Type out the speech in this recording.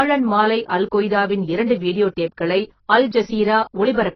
வியாழன் மாலை அல்-கொய்தாவின் இரண்டு வீடியோ டேப்களை அல்-ஜசீரா